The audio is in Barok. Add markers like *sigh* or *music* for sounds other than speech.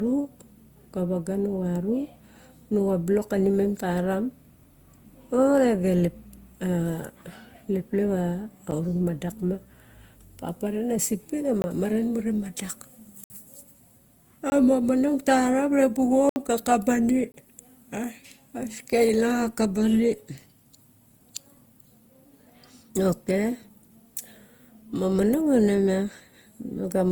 xaru ka vaga nao xaru nao xa block kanimem taram, oi ega *hesitation* leplep aorong madak ma. Papa ren a sepik e mama ren mure madak *hesitation* momonong taram me bu ka kabani *noise* a skela xa kabani. Ok momonong mainema me ga